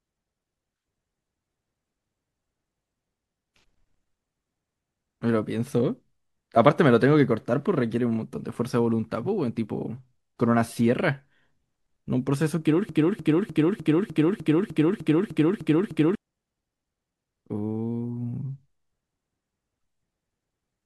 me lo pienso. Aparte me lo tengo que cortar, pues requiere un montón de fuerza de voluntad, pues, weón, tipo, con una sierra. No un proceso quirúrgico, Uh,